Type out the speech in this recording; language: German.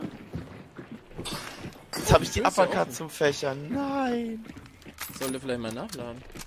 Jetzt oh, habe ich die Uppercut zum Fächer. Nein. Sollte vielleicht mal nachladen.